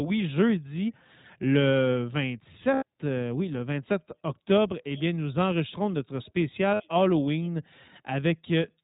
oui, jeudi, le 27, euh, oui, le 27 octobre, eh bien, nous enregistrons notre spécial Halloween avec euh,